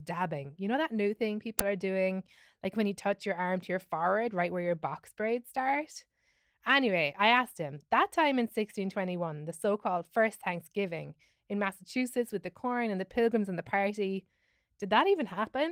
dabbing. You know that new thing people are doing? Like when you touch your arm to your forehead, right where your box braids start? Anyway, I asked him, that time in 1621, the so called First Thanksgiving in Massachusetts with the corn and the pilgrims and the party, did that even happen?